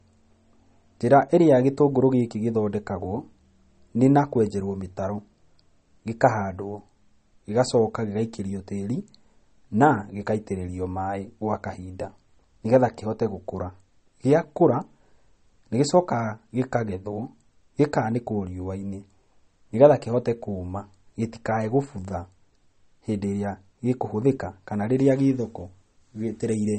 Njĩra ĩrĩa gĩtũngũrũ gĩkĩ gĩthondekagwo nĩ na kwenjerwo mĩtaro, gĩkahandwo, gĩgacoka gĩgaikĩrio tĩĩri na gĩgaitĩrĩrio maĩĩ gwa kahinda nĩgetha kĩhote gũkũra. Gĩakũra, nigĩcokaga gĩkagethwo, gĩkaanĩkwo riũa-inĩ nĩgetha kĩhote kũma gĩtikae gũbutha hĩndĩ ĩrĩa gĩkũhũthĩka kana rĩrĩa gĩ thoko gĩetereire